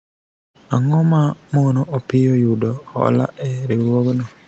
ang'o ma mono Opiyo yudo hola e riwruogno